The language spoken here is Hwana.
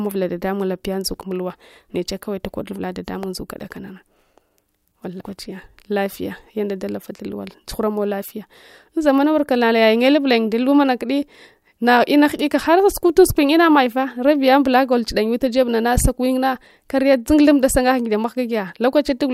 amavula ɗaɗamung lapya ndzuk mulwa neche kawai takodul uvula ɗaɗamung ndzuk dakanana maga kwanchiya lapiya yanda ɗalafata luwana tsuh uramau lafiya unzamana wurka nayayungye luakyun dun lumana kudi na’ina ghuka harsukutun sukuyun lna mayfah rabiya mbula agolchi yuta jebnana sakuyunna karya dzugulung dasaungahuyung damanga giya